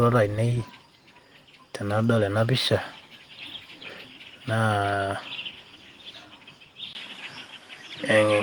ainei tenadol ena pisha naa